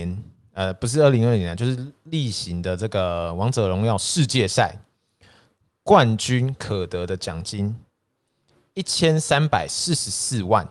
年，呃，不是二零二零年，就是例行的这个《王者荣耀》世界赛冠军可得的奖金一千三百四十四万